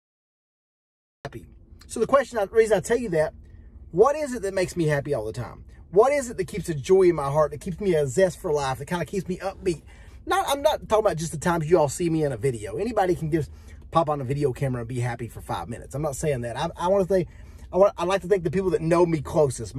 happy. So the question, the reason I tell you that, what is it that makes me happy all the time? What is it that keeps a joy in my heart, that keeps me a zest for life, that kind of keeps me upbeat, not, I'm not talking about just the times you all see me in a video. Anybody can just pop on a video camera and be happy for five minutes. I'm not saying that. I, I want to say, I, want, I like to think the people that know me closest,